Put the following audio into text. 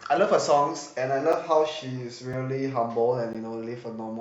I love her songs and I love how she is really humble and you know live a normal